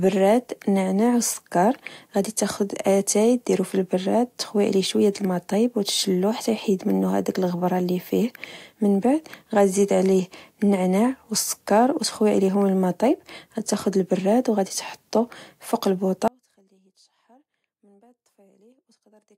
براد، نعناع و سكر، غدي تاخد أتاي ديرو في البراد تخوي عليه شويا لما طايب و تشلو حتى يحيد منو هداك الغبرة لفيه ، من بعد غتزيد عليه نعناع و السكر، وتخوي عليهم الما طايب، غتاخد البراد وغدي تحطو فوق البوطة